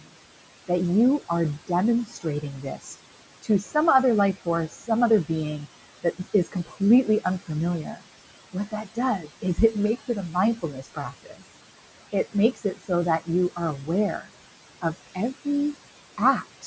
that you are demonstrating this to some other life force, some other being that is completely unfamiliar, what that does is it makes it a mindfulness practice. It makes it so that you are aware of every act,